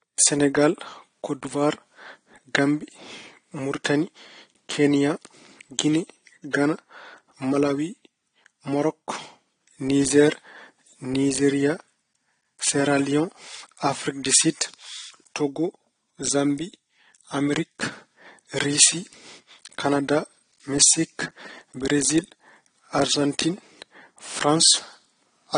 Senegal, Kodduwar, Gammbi, Muritani, Kenña, Gine, Gana, Malawi, Moorok, Niijer, Niijeriya, Seeraliyon, Afirik de Sid, Togo, Jambi, Amerik, Riisi, Kanada, Meksik, Berejil, Arjantin, Faranse,